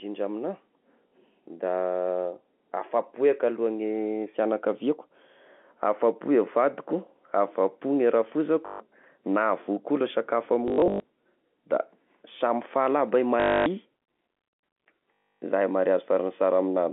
indrindra amignà da afa-po eka aloha ny fianakaviako, afa-po i vadiko, afa-po ny rafozako, nahavoky olo sakafo amignao, da samy faly aby agnay mandihy, izay mariazy faran'ny sara amignà